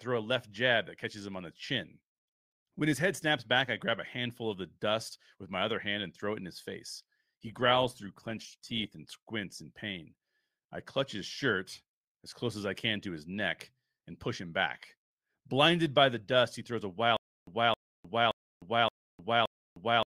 throw a left jab that catches him on the chin. When his head snaps back, I grab a handful of the dust with my other hand and throw it in his face. He growls through clenched teeth and squints in pain. I clutch his shirt as close as I can to his neck and push him back. Blinded by the dust, he throws a wild